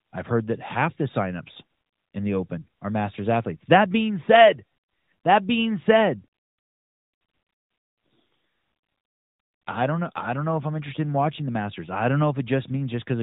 I've heard that half the signups in the Open are Masters athletes. That being said, that being said, I don't know. I don't know if I'm interested in watching the Masters. I don't know if it just means just because a